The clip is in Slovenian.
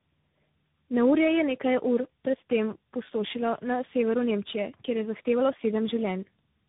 Neurje je nekaj ur pred tem pustošilo na severu Nemčije, kjer je zahtevalo sedem življenj.